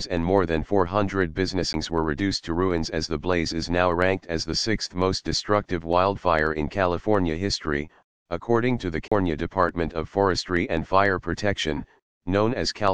and more than 400 businesses buildings were reduced to ruins as the blaze is now ranked as the sixth most destructive wildfire in California history, according to the California Department of Forestry and Fire Protection, known as CAL